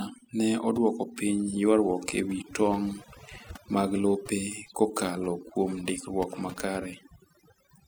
ne oduoko piny ywarruok ewi tong' mag lope kokalo kuom ndikruok makare.